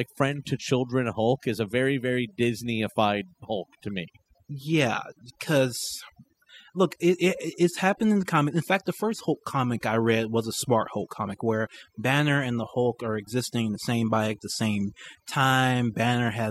friend to children Hulk is a very, very Disneyified Hulk to me. Yeah, because look, it, it, it's happened in the comic. In fact, the first Hulk comic I read was a Smart Hulk comic where Banner and the Hulk are existing in the same body at the same time. Banner has